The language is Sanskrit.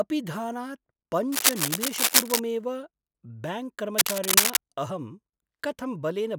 अपिधानात् पञ्च निमेषपूर्वमेव ब्याङ्क्कर्मचारिणा अहं कथं बलेन